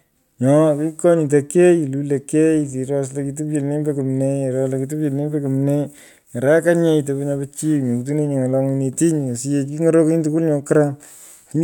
Nyoo kikonyutakei kilulei kei. iros lo kitopyo lone ombo kumnee. ros lo kitopyo lenee ombo kumnee. ny’arakanyi topyo nyo pichiy. menyutenyenyinye ny’ala ng’unyinetenyi. osiyech king’orokinyi tukwol nyo karam; otini